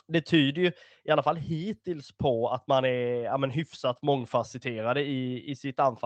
det tyder ju i alla fall hittills på att man är ja, men, hyfsat mångfacetterade i, i sitt